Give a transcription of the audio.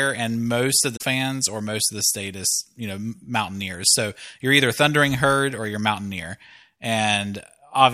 and most of the fans or most of the state is you know Mountaineers. So you're either Thundering Herd or you're Mountaineer, and